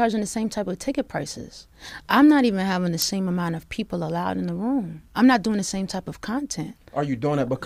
charging the same type of ticket prices. I'm not even having the same amount of people allowed in the room. I'm not doing the same type of content. Are you doing that because